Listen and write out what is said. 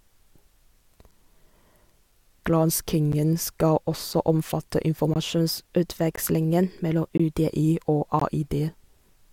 Granskingen skal også omfatte informasjonsutvekslingen mellom UDI og AID.